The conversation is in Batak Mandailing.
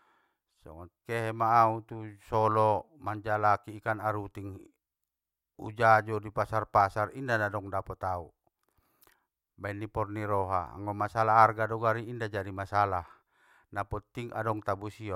songon kehema au tu solo manjalaki ikan aruting, ujajo dipasar pasar inda nadong dapot au, baen nipor ni roha, anggo masalah harga do gari, inda jadi masalah, napotting adong tabusion,